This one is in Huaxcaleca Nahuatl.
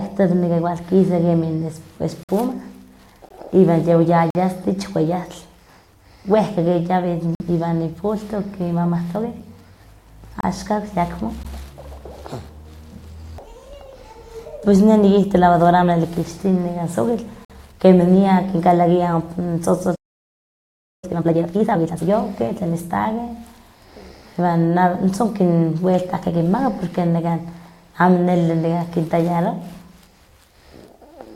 kihtowa igual kisa kemih n espuma, iwan se yaya asta ich weyatl, wehyka ke yawin iwa n ibultoh kimamahtokeh. Axkan ayakmo. pues neh nikihtowa lavadora ke amo neli kikixti nekan sokitl, kemanian ompa kinkalakiah tzotzontlih iwan playera ihtikisa okitlah sokiohkeh tlen istakeh, iwan son keh weltah keh kinmaka porque nekah amo neli nekan kintallaroba.